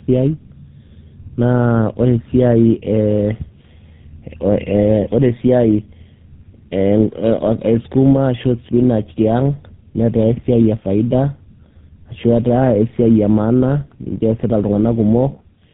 siai naa ore esiai ee esukuma ashu sipinach tiang netaa esiai efaida ashu enemaana,